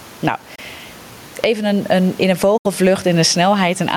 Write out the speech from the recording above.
Nou, even een, een, in een vogelvlucht, in een snelheid, een